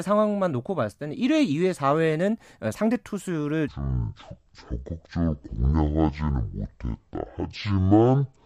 상황만 놓고 봤을 때는 1회, 2회, 4회는 어, 상대 투수를 좀 적극적으로 공략하지는 못했다. 하지만